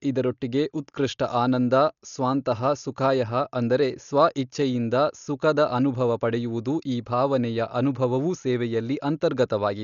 ಇದರೊಟ್ಟಿಗೆ ಉತ್ಕೃಷ್ಟ ಆನಂದ, ಸ್ವಾಂತಃ ಸುಖಾಯಃ ಅಂದರೆ ಸ್ವ ಇಚ್ಛೆಯಿಂದ ಸುಖದ ಅನುಭವ ಪಡೆಯುವುದು ಈ ಭಾವನೆಯ ಅನುಭವವವೂ ಸೇವೆಯಲ್ಲಿ ಅಂತರ್ಗತವಾಗಿದೆ.